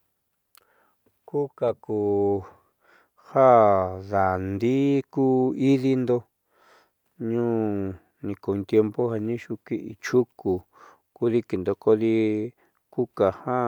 kuka kuja daandii ku idindo tniuu niko intiempo ja nixuuki'in chuuku kudiikindo kodi kukajiaa